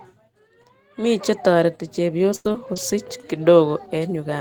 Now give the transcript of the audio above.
Me chetareti chebyosok kosich kidogo eng